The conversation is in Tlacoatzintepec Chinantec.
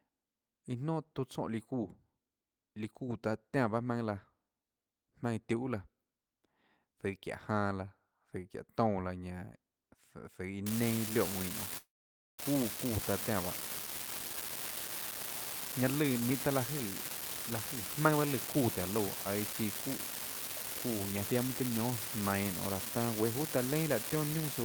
Iâ nonà tuâ tsóhãlíã çuúhã líã çuúã ta tiánã jmaønâ laã jmaønâ iã tiuhâ laã zøhå çiáhå janã laã zøhå çiáhå toúnã laã ñanã zøhå iå neinâ iâ lioè ðuinã nonê çuúã çuúã taã tiánã bahâ ñanã lùã minhå taã liaè jøè lùã jmaønâ bahâ lùã çuúh tùhå áå loúã aiå chíã çuúhã çuúhã ñanã ziaã mønâ tøhê niónâ jnainå láhå tanâ guéâ nonê juhà taã leínà láhã tioâ niunà tsouã líã